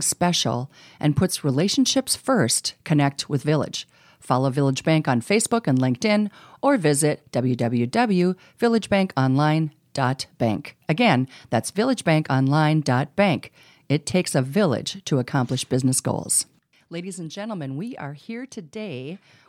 special and puts relationships first, connect with Village. Follow Village Bank on Facebook and LinkedIn or visit www.villagebankonline.bank. Again, that's villagebankonline.bank. It takes a village to accomplish business goals. Ladies and gentlemen, we are here today